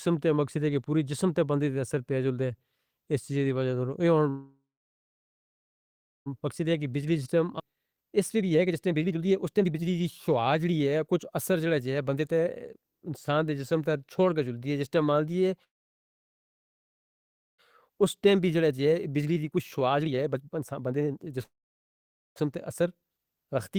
جسم تے مقصد ہے کہ پوری جسم تے بندے دے اثر پیا جڑتے ہیں اس چیز دی وجہ سے۔ اور پکسید ہے کہ بجلی سسٹم اس وی بھی ہے کہ جس ٹائم بجلی جڑتی ہے اس ٹائم بھی بجلی دی شواہ جڑی ہے کچھ اثر جڑا جیا بندے تے انسان دے جسم تے چھوڑ کے جڑتی ہے۔ جس ٹائم آندھی ہے اس ٹائم بھی بجلی دی کچھ شواہ جڑی ہے بندے نے جسم تے اثر رکھتی